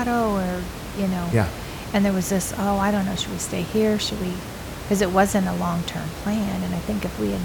or you know? Yeah. And there was this, oh, I don't know, should we stay here? Should we because it wasn't a long-term plan and I think if we had